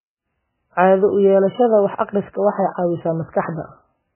Caado u yeelashada wax akhrisku waxay caawisaa maskaxda.